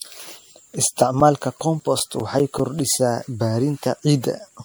Isticmaalka compost waxay kordhisaa bacrinta ciidda.